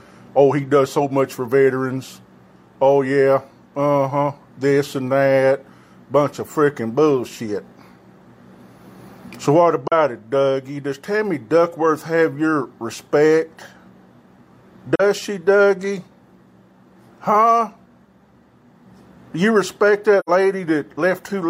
Oh, he does so much for veterans. Oh, yeah, uh huh, this and that. Bunch of freaking bullshit. So, what about it, Dougie? Does Tammy Duckworth have your respect? Does she, Dougie? Huh? You respect that lady that left two